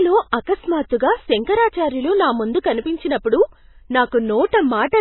అకస్మాత్తుగా శంకరాచార్యులు నా ముందు కనిపించినప్పుడు నాకు నోట మాట